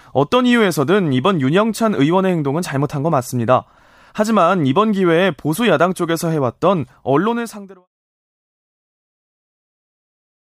어떤 이유에서든 이번 윤영찬 의원의 행동은 잘못한 거 맞습니다. 하지만 이번 기회에 보수 야당 쪽에서 해왔던 언론을 상대로 한 적폐 행태도 다시 짚어볼 필요가 있습니다.